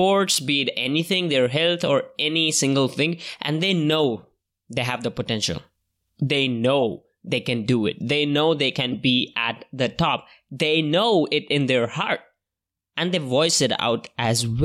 be it anything their health or any single thing and they know they have the potential they know they can do it they know they can be at the top they know it in their heart and they voice it out as